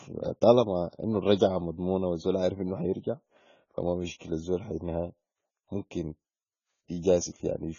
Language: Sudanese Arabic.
طال ما انو الرجعه مضمونه والزول عارف أنو ح يرجع فا مامشكله الزول في النهاية ممكن يجازف